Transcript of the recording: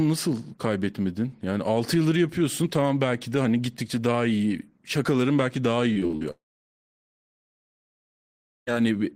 nasıl kaybetmedin? Yani 6 yıldır yapıyorsun tamam belki de hani gittikçe daha iyi şakaların belki daha iyi oluyor hani